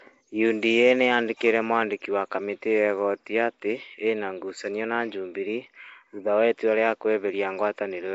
UDA nĩ yandĩkĩire mwandĩki wa kamĩtĩ ya igooti atĩ nĩ ĩna ngucanio na Jubilee thutha wa itua rĩa kweheria ngwatanĩro